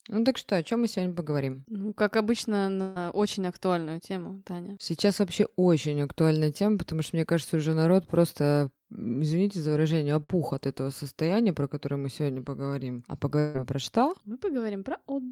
Ну так что, о чем мы сегодня поговорим? Ну, как обычно, на очень актуальную тему, Таня. Сейчас вообще очень актуальная тема, потому что, мне кажется, уже народ просто извините за выражение, опух от этого состояния, про которое мы сегодня поговорим. А поговорим мы про что? Мы поговорим про отдых.